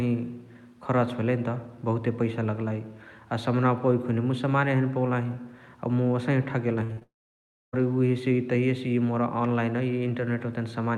खरच भेलइनत बहुते पैसा लगलाई । अ समान्आव पवइ खुनिय मुइ समाने हैने पौलाही अ मुइ ओसही ठगेलही उहेसे तहियासे मोर अनलाईन इन्टर्नेटवतेने समान